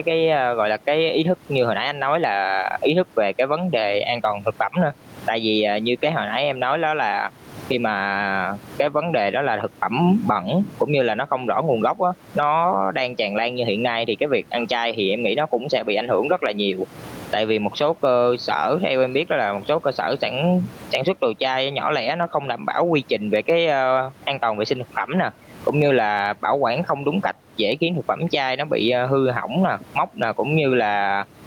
cái ờ, gọi là cái ý thức như hồi nãy anh nói là ý thức về cái vấn đề an toàn thực phẩm nữa tại vì ờ, như cái hồi nãy em nói đó là khi mà cái vấn đề đó là thực phẩm bẩn cũng như là nó không rõ nguồn gốc á nó đang tràn lan như hiện nay thì cái việc ăn chay thì em nghĩ nó cũng sẽ bị ảnh hưởng rất là nhiều tại vì một số cơ sở theo em biết đó là một số cơ sở sẵn sản xuất đồ chai nhỏ lẻ nó không đảm bảo quy trình về cái ờ, an toàn vệ sinh thực phẩm nè cũng như là bảo quản không đúng cách dễ khiến thực phẩm chai nó bị ờ, hư hỏng nè mốc nè cũng như là